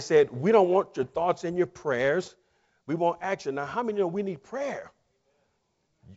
said, we don't want your thoughts and your prayers. We want action. Now, how many know we need prayer?